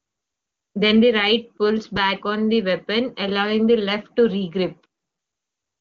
Then, the right pulls back on the weapon, allowing the left to re-grip.